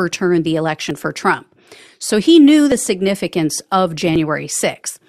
overturn the election for Trump. So he knew the significance of January 6th